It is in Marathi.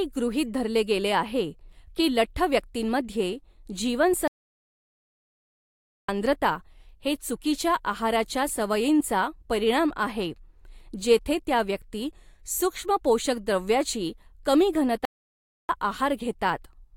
गृहीत धरले गेले आहे की लठ्ठ व्यक्तींमध्ये जीवनसत्व सांद्रता हे चुकीच्या आहाराच्या सवयींचा परिणाम आहे, जेथे त्या व्यक्ती सूक्ष्मपोषकद्रव्याची कमी घनता आहार घेतात.